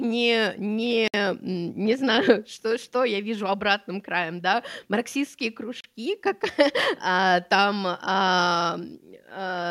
не, не, не знаю, что, что я вижу обратным краем, да, марксистские кружки, как а, там... А, а,